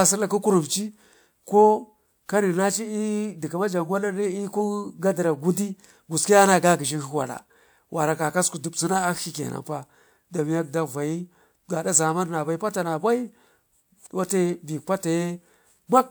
wasula ku kun kurumci ko kanenaci l'dikəma janga dolle l'kun gadirra gudi kuskuya na gagəshen shiƙshi wara wara ka kasku dubshinakshi da miya kshi kenanpa miyak dcak vayi gadda zaman pata na bai, wate be pataye mak